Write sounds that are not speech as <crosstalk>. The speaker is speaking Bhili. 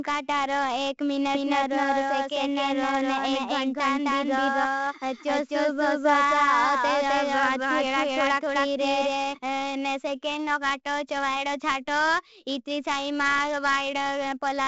काटा रो। एक मिनेट न रो, <hesitation> सेकेन न रो, न एक घंटान बिलो। चो सुब होसा, थुड़ाख थुड़ाख पीरे, न सेकेन न गाटो, चो वाईड़ो छाटो। इतरी साही माग, वाईड़ो पलस